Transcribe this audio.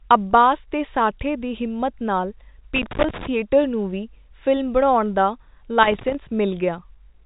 ਅੱਬਾਸ ਤੇ ਸਾਠੇ ਦੀ ਹਿੰਮਤ ਨਾਲ ਪੀਪਲਜ਼ ਥੀਏਟਰ ਨੂੰ ਵੀ ਫ਼ਿਲਮ ਬਣਾਉਣ ਦਾ ਲਾਈਸੈਂਸ ਮਿਲ ਗਿਆ.